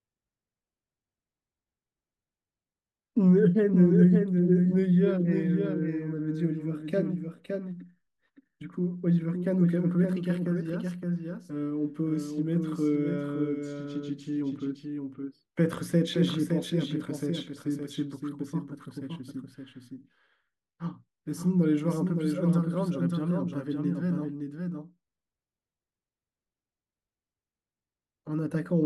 Ne- ne- ne- ne- Neuer et euh, on avait dit Oliver Kahn. Du coup, Oliver Kahn, ou on peut mettre Iker Casillas. Euh, on peut aussi mettre. euh, tchi, tchi, tchi, tchi, on peut. Petr Sech, j'y ai pensé à Petr Sech. C'est c'est beaucoup trop fort, Petr Sech aussi. Ah, et sinon, dans les joueurs un peu plus underground, j'aurais bien mis un Pavel Nedved. hein.